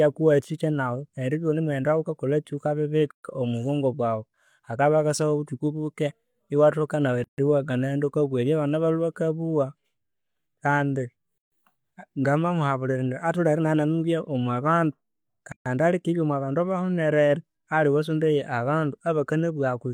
ibyakuwathika naghu eribya iwughune mughenda ghukakolhaki ghukabibika omwa bwongo bwaghu. Hakabya haklhaba buthuku buke, iwathoka naghu erighenda ghukabugha ebya bana balwe bakaghenda bakabugha kandi ngama muhabulira indi atholhere iniabya inianimubya omwa bandu kandi alikibya omwa bandu abahunerer aliwe asondaye abandu abakanabugha